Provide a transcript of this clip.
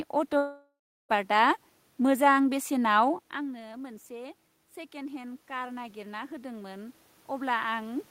automobile एक्सपार्टआ मोजां बेसेनाव आंनो मोनसे सेकेन्ड हेन्ड कार नागिरना होदोंमोन अब्ला आं